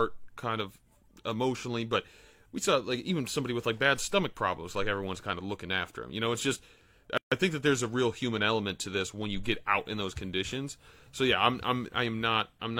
kind of emotionally, but we saw like even somebody with like bad stomach problems, like everyone's kind of looking after him. You know, it's just I think that there's a real human element to this when you get out in those conditions. So yeah, I'm I'm I am not I'm